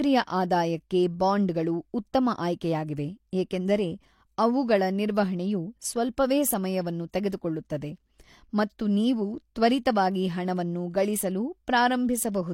ಆದಾಯಕ್ಕೆ ಬಾಂಡ್‌ಗಳು ಉತ್ತಮ ಆಯ್ಕೆಯಾಗಿವೆ ಏಕೆಂದರೆ ಅವುಗಳ ನಿರ್ವಹಣೆಯು ಸ್ವಲ್ಪವೇ ಸಮಯವನ್ನು ತೆಗೆದುಕೊಳ್ಳುತ್ತದೆ ಮತ್ತು ನೀವು ತ್ವರಿತವಾಗಿ ಹಣವನ್ನು ಗಳಿಸಲು ಪ್ರಾರಂಭಿಸಬಹುದು.